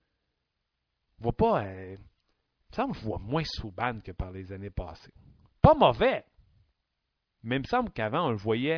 On voit pas me semble je vois moins Souban que par les années passées. Pas mauvais, mais il me semble qu'avant, on le voyait